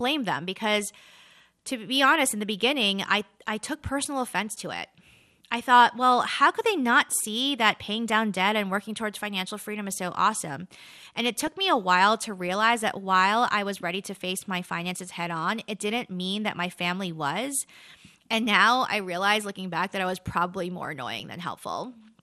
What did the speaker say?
blame them because to be honest, in the beginning, I, I took personal offense to it. I thought, well, how could they not see that paying down debt and working towards financial freedom is so awesome? And it took me a while to realize that while I was ready to face my finances head on, it didn't mean that my family was. And now I realize looking back that I was probably more annoying than helpful.